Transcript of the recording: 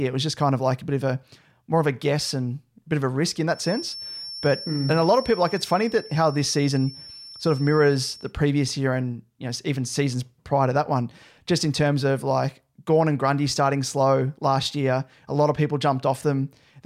It was just kind of like a bit of a more of a guess and a bit of a risk in that sense. But mm. and a lot of people like it's funny that how this season sort of mirrors the previous year and you know even seasons prior to that one, just in terms of like Gawn and Grundy starting slow last year. A lot of people jumped off them.